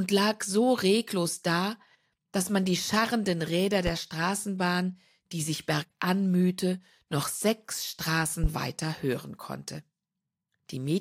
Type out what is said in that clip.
und lag so reglos da, dass man die scharrenden Räder der Straßenbahn, die sich bergan mühte, noch sechs Straßen weiter hören konnte. Die